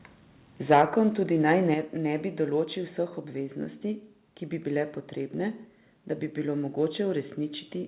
Zakon tudi naj ne bi določil vseh obveznosti, ki bi bile potrebne, da bi bilo mogoče uresničiti